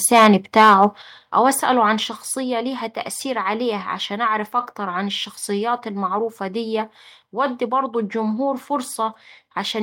الإنساني بتاعه، أو أسأله عن شخصية ليها تأثير عليه عشان أعرف أكتر عن الشخصيات المعروفة دية وأدي برضه الجمهور فرصة عشان